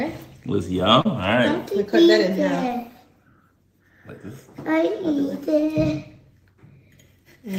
Looks yum? All right. We cut that in half. Like this? I eat it. Mm